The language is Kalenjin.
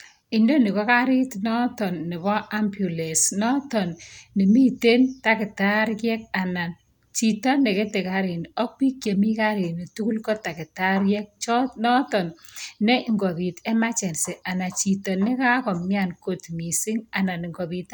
Inonii ko kariit noton neboo ambulance noton nemiten takitariek anan chito nekete Karini ak biik chemii karini tukul kotakitariek noton neng'obiit emergency anan chito nekakomian kot mising anan ing'obiit